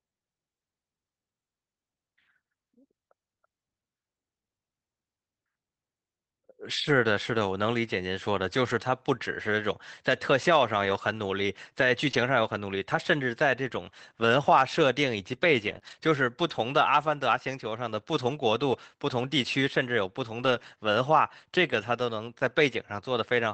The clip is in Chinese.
是的，是的，我能理解您说的，就是它不只是这种在特效上有很努力，在剧情上有很努力，它甚至在这种文化设定以及背景，就是不同的《阿凡达》星球上的不同国度、不同地区，甚至有不同的文化，这个它都能在背景上做得非常